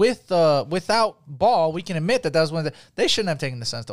with uh without ball, we can admit that that was one. Of the, they shouldn't have taken the Suns to